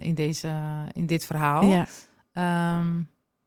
in, deze, in dit verhaal? Ja. Ehm,